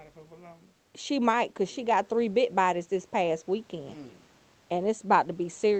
for Walona. She might, cause she got three bit bodies this past weekend, mm. and it's about to be serious